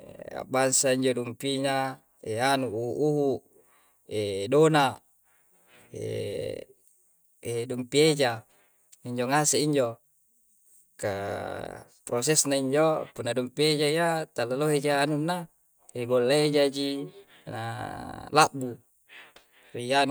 bassa injo lumpunya anu u u'hu dona dum'piaja injo ngaseng injo ka prosesnya injo pudampi eja yaa talo'he ja anunna egoleja ji naa la'bu teyanu